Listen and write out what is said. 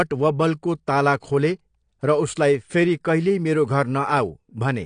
बटवब्बलको ताला खोले र उसलाई 'फेरि कहिल्यै मेरो घर नआऊ' भने।